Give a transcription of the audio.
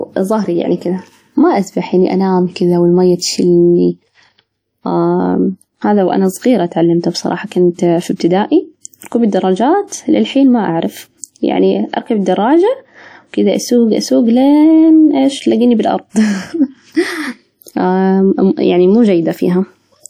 ظهري يعني كذا، ما أسبح يعني أنام كذا والمية تشلني هذا وأنا صغيرة تعلمته بصراحة كنت في ابتدائي، ركوب الدراجات للحين ما أعرف، يعني أركب الدراجة وكذا، أسوق، أسوق لين إيش؟ تلاقيني بالأرض، يعني مو جيدة فيها.